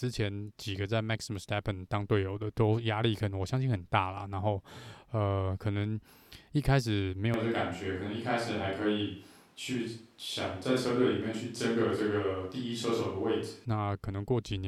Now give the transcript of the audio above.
之前几个在 Maxim s t e p e n 当队友的都压力可能我相信很大啦，然后，呃，可能一开始没有这感觉，可能一开始还可以去。想在车队里面去争个这个第一车手的位置，那可能过几